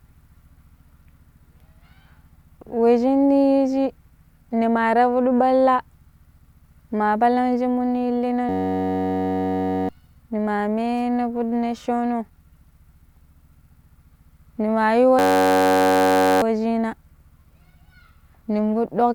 we shina yiiji nima ti pidi ɓalla, ma palan shiminu illinan nima meena piɗi nesoono nima yu wushina. Nin fuɗɗo